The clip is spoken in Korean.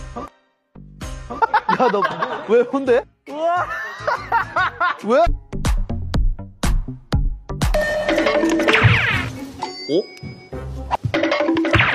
더 야, 너왜 혼대? 왜? 오? 어?